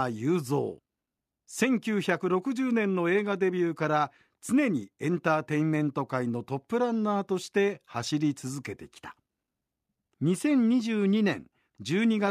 雄三1960年の映画デビューから常にエンターテインメント界のトップランナーとして走り続けてきた2022年12月